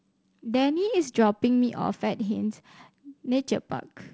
Denny is dropping me off at Hindhede Nature Park